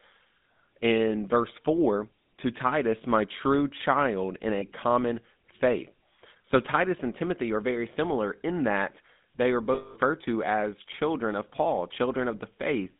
in verse 4 to Titus, my true child in a common faith. So, Titus and Timothy are very similar in that they are both referred to as children of Paul, children of the faith